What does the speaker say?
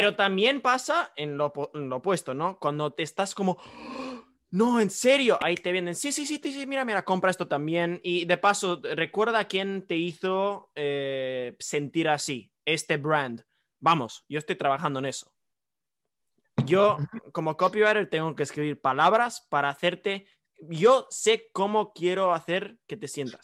Pero también pasa en lo, opuesto, ¿no? Cuando te estás como, ¡Oh! no, en serio, ahí te venden, sí, sí, sí, sí, mira, mira, compra esto también. Y de paso, recuerda quién te hizo eh, sentir así, este brand. Vamos, yo estoy trabajando en eso. Yo, como copywriter, tengo que escribir palabras para hacerte yo sé cómo quiero hacer que te sientas.